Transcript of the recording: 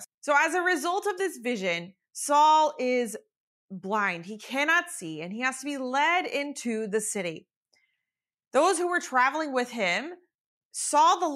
So, as a result of this vision, Saul is blind. He cannot see and he has to be led into the city. Those who were traveling with him saw the